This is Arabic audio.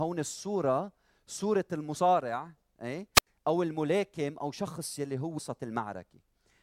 هون الصورة صورة المصارع إيه؟ أو الملاكم أو شخص يلي هو وسط المعركة